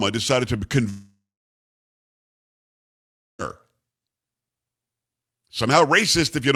decided to convince Somehow racist if you